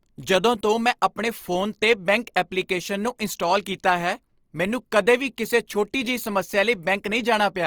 ਜਦੋਂ ਤੋਂ ਮੈਂ ਆਪਣੇ ਫੋਨ 'ਤੇ ਬੈਂਕ ਐਪਲੀਕੇਸ਼ਨ ਨੂੰ ਇੰਸਟਾਲ ਕੀਤਾ ਹੈ, ਮੈਨੂੰ ਕਦੇ ਵੀ ਕਿਸੇ ਛੋਟੀ ਜਿਹੀ ਸਮੱਸਿਆ ਲਈ ਬੈਂਕ ਨਹੀਂ ਜਾਣਾ